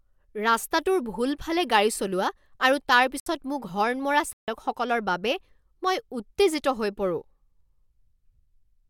ৰাস্তাটোৰ ভুল ফালে গাড়ী চলোৱা আৰু তাৰ পিছত মোক হৰ্ণ মৰা চালকসকলৰ বাবে মই উত্তেজিত হৈ পৰোঁ।